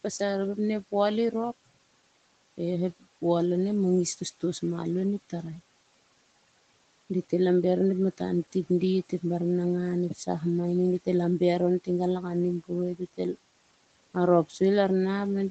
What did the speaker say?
Pasai arop i ap nah i rop! Eh ep wol on ep mangis tostos maloh on ep tarai. Dit el amber on ep matan tip dit ep baranangan ep sah mah ining dit el amber on tingau lakan ep boroi. Arop soi larna ap nah